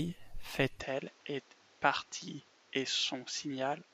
Fettel est parti et son signal